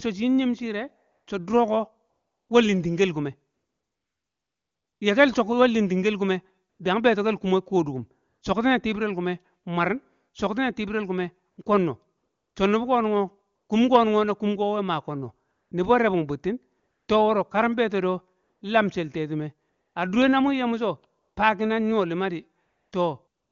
so shin nyim shirr e, so duro konwi limyang kel kume. Ye kel so we kimting kel kume yan biyo to kodukum choktine tibirel kume wmarin, choktine tibirel kume nkonno, so nubu ko nung o, kum ko na kum ko we maa konno, nibi we rebung buttin. to, woro kar nbiyo to do, nlam shel tetime, a dure munye mu so faa kina nyo lima di,